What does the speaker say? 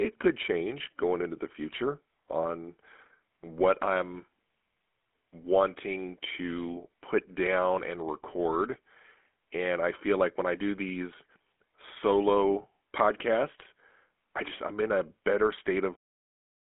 it could change going into the future on what I'm wanting to put down and record. And I feel like when I do these solo podcasts, I just, I'm in a better state of mind